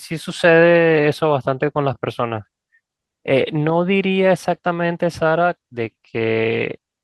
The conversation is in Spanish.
sí sucede eso bastante con las personas. Eh, no diría exactamente, Sara, de que